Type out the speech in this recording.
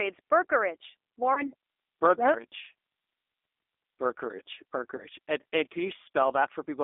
It's Bercarich. Lauren Bercarich. Bercarich. Bercarich. And, and can you spell that for people